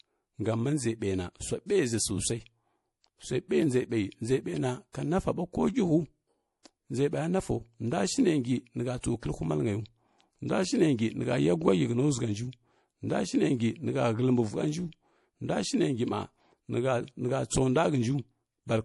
gan ma nʒeɓe na sua ɓəʒi sosai sui ɓayi nʒe ɓayi nʒe ɓayi na ka naɗa ɓa ko ʒihu nʒe ɓayi nʒe ɓayi na ka naɗa ɓa ko ʒihu nʒe baya nasau nduashne si nəhə tsu klehu malnəyiu ndustine nji nihə yaguhəji həna ʒuganju nduashine ngi nihə həlbi vughənju nduashne nji mba nihə tsondua ka hənju barka